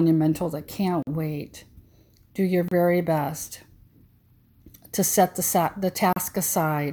monumental that can't wait. Do your very best to set the, sa- the task aside